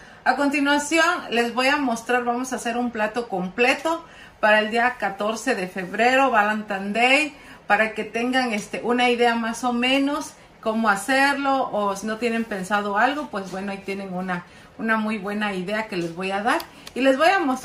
A continuación les voy a mostrar, vamos a hacer un plato completo para el día 14 de febrero, Valentine's Day, para que tengan este, una idea más o menos cómo hacerlo o si no tienen pensado algo, pues bueno, ahí tienen una, una muy buena idea que les voy a dar. Y les voy a mostrar